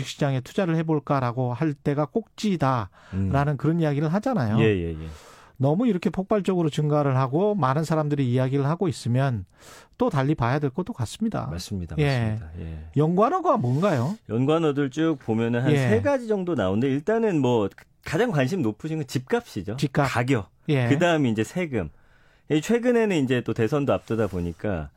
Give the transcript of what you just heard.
주식시장에 투자를 해볼까라고 할 때가 꼭지다라는 음. 그런 이야기를 하잖아요. 예, 예, 예. 너무 이렇게 폭발적으로 증가를 하고 많은 사람들이 이야기를 하고 있으면 또 달리 봐야 될 것도 같습니다. 맞습니다. 예. 맞습니다. 예. 연관어가 뭔가요? 연관어들 쭉 보면은 한세 예. 가지 정도 나오는데 일단은 뭐 가장 관심 높으신 건 집값이죠. 집값. 가격. 예. 그 다음에 이제 세금. 최근에는 이제 또 대선도 앞두다 보니까